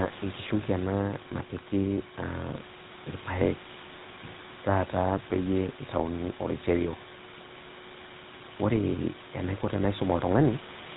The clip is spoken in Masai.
enkishungi enabnapiki irpaek, taata peyie itauni oloiterio ,ore anaiko tanaisum oltungani